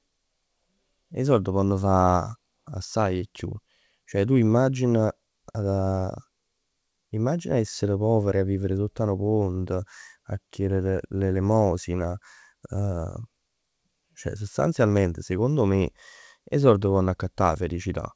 'E sord ponn fa assaje 'e chiù. Tu immagina immagina a essere povero e vivere sott 'a nu pont, 'a chier l'elemosina. Ceh sostanzialmente secondo me 'e sord ponn'accattà 'a felicità.